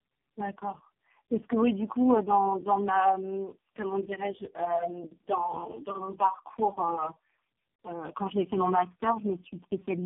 d'accord. Parce que oui, du coup, euh, dans, dans ma, hum, comment dirais-je, euh, dans, dans mon parcours Euh, quand j'ai fait mon master, je me suis spécialisée